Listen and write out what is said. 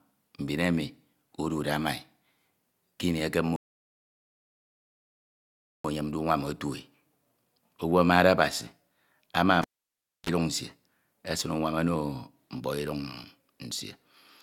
mbin emi edude ma e kiu eke mmo enyemde unwam otu e owu amade Abasi amama mbọhọiduñ nsie esin unwam ono mbọhọiduñ nsie